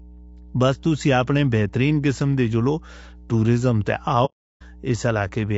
بس توسی اپنے بہترین قسم دے جلو ٹورزم تے آؤ، اس علاقے ویں